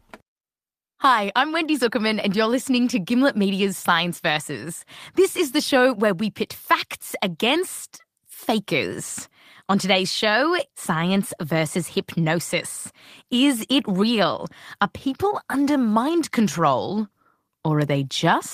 Hi, I'm Wendy Zuckerman, and you're listening to Gimlet Media's Science Versus. This is the show where we pit facts against fakers. On today's show, science versus hypnosis. Is it real? Are people under mind control, or are they just